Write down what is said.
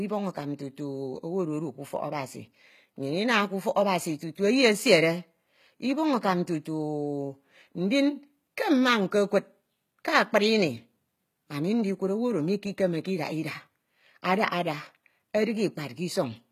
iboñ akam tutu. owu oro odu do ke ufok Abasi nnyin ufok Abasi tutu eyi esien iboñ akam tutu ke akpri ini ami ndikud owu emi mkekemeke idaha ida. adaha ada ẹdighi ikpad ke ison.